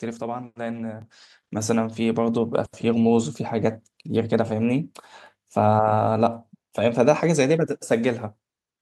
طبعا لان مثلا في برضه بيبقى في رموز وفي حاجات كتير كده فاهمني فلا فاهم فده حاجه زي دي بتسجلها